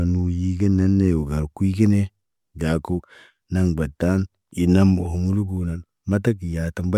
muyiginen ne wo gal kuy gene. Daaku, naŋg batan ina moho muluku nan, mataki yatu mbac